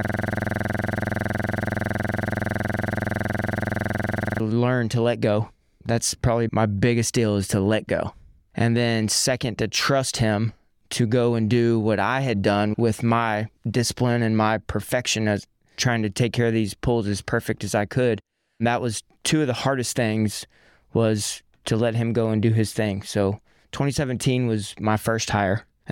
learn to let go. That's probably my biggest deal is to let go. And then, second, to trust him to go and do what I had done with my discipline and my perfection as trying to take care of these pulls as perfect as I could. And that was two of the hardest things was to let him go and do his thing. So 2017 was my first hire,